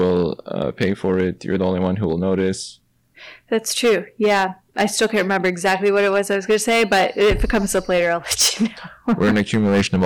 will uh, pay for it you're the only one who will notice that's true yeah I still can't remember exactly what it was I was going to say, but if it comes up later, I'll let you know. We're an accumulation of